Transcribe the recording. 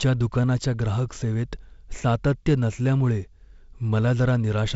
दुकानाच्या ग्राहक सेवेत सातत्य नसल्यामुळे मला जरा निराशच